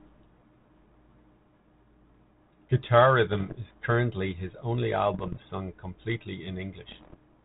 "Guitarhythm" is currently his only album sung completely in English.